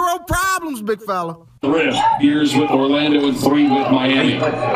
problems, big fella. Riff, Beers with Orlando and three with Miami.